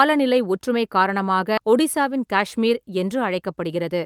காலநிலை ஒற்றுமை காரணமாக "ஒடிசாவின் காஷ்மீர்" என்று அழைக்கப்படுகிறது.